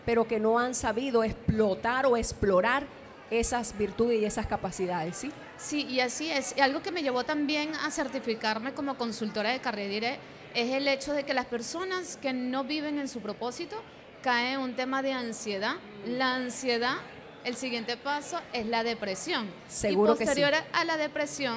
pero que no han sabido explotar o explorar esas virtudes y esas capacidades, ¿sí? Sí, y así es. algo que me llevó también a certificarme como consultora de carrera es el hecho de que las personas que no viven en su propósito caen en un tema de ansiedad. La ansiedad, el siguiente paso es la depresión. Seguro y posterior a la depresión,